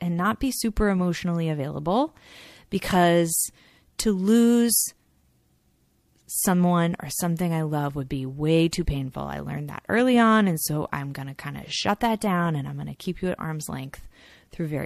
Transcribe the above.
and not be super emotionally available because to lose someone or something I love would be way too painful. I learned that early on. And so I'm going to kind of shut that down and I'm going to keep you at arm's length through